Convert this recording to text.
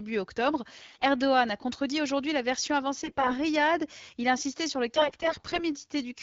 début octobre. Erdogan a contredit aujourd'hui la version avancée par Riyad. Il a insisté sur le caractère prémédité du